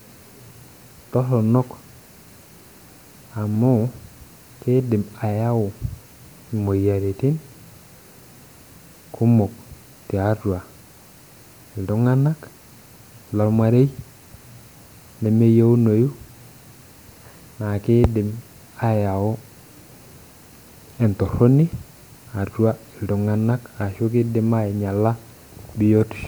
toronok amu kidim ayau imoyiaritin kumok tiatua ltunganak lormarei lemeyieuni la kidil ayau entoroni atua ltunganak nakidim ainyala biotisho